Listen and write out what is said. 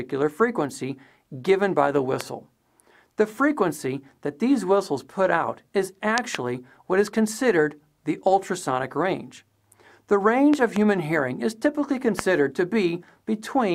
particular frequency given by the whistle. The frequency that these whistles put out is actually what is considered the ultrasonic range. The range of human hearing is typically considered to be between